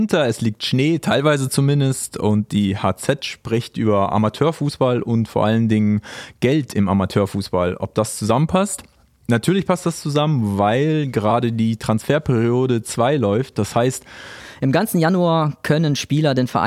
Winter, es liegt Schnee, teilweise zumindest, und die HZ spricht über Amateurfußball und vor allen Dingen Geld im Amateurfußball. Ob das zusammenpasst? Natürlich passt das zusammen, weil gerade die Transferperiode 2 läuft. Das heißt, im ganzen Januar können Spieler den Verein